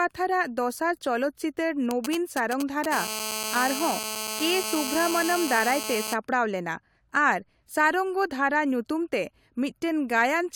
ᱵᱟᱜᱵᱟᱛᱷᱟᱨᱟᱜ ᱫᱚᱥᱟᱨ ᱪᱚᱞᱚᱛ ᱪᱤᱛᱟᱹᱨ ᱱᱚᱵᱤᱱ ᱥᱟᱨᱚᱝᱜᱚᱫᱷᱟᱨᱟ ᱟᱨᱦᱚᱸ ᱠᱮᱹ ᱥᱩᱵᱷᱨᱟᱢᱢᱚᱱᱚᱢ ᱫᱟᱨᱟᱭ ᱛᱮ ᱥᱟᱯᱲᱟᱣ ᱞᱮᱱᱟ ᱟᱨ ᱥᱟᱨᱚᱝᱜᱫᱷᱟᱨᱟ ᱧᱩᱛᱩᱢ ᱛᱮ ᱢᱤᱫᱴᱮᱱ ᱜᱟᱭᱟᱱ